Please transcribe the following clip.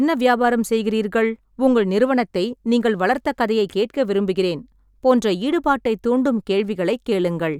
என்ன வியாபாரம் செய்கிறீர்கள்?", "உங்கள் நிறுவனத்தை நீங்கள் வளர்த்த கதையைக் கேட்க விரும்புகிறேன்!" போன்ற ஈடுபாட்டைத் தூண்டும் கேள்விகளைக் கேளுங்கள்.